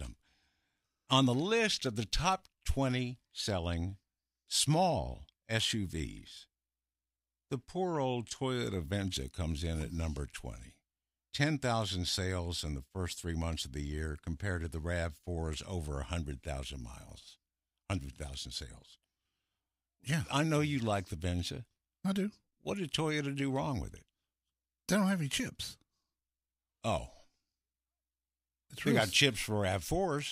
dum. On the list of the top 20 selling small SUVs, the poor old Toyota Venza comes in at number 20. 10,000 sales in the first three months of the year compared to the RAV4's over 100,000 miles, 100,000 sales. Yeah. I know you like the Venza. I do. What did Toyota do wrong with it? They don't have any chips. Oh. We they got chips for Rav fours.